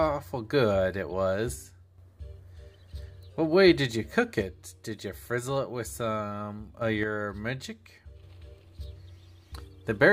awful good, it was. What way did you cook it? Did you frizzle it with some um, of your magic? The